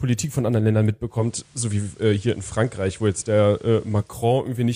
Politik von anderen Ländern mitbekommt, so wie äh, hier in Frankreich, wo jetzt der äh, Macron irgendwie nicht